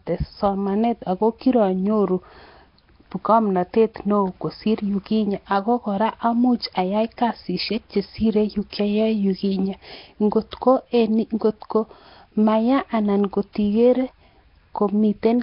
somanet aku kiranyoru ng'omnatet neoo kosir yukinye ako kora amuch ayai kasishek che sire yu kiyae yukinye, ngotko maya anan ngotigere komiten